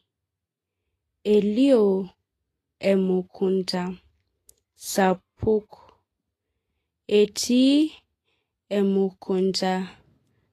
Elio emukunda sapuk. Etii emukunda